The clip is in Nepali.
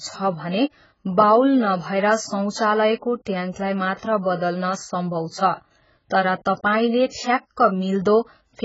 छ भने बाउल नभएर शौचालयको ट्याङ्कलाई मात्र बदल्न सम्भव छ, तर तपाईँले ठ्याक्क मिल्दो